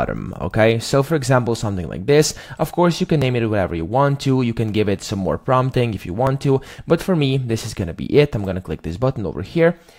okay so for example something like this of course you can name it whatever you want to you can give it some more prompting if you want to but for me this is gonna be it I'm gonna click this button over here